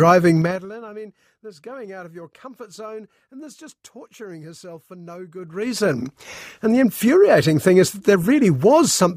driving Madeleine. I mean, there's going out of your comfort zone and there's just torturing herself for no good reason. And the infuriating thing is that there really was something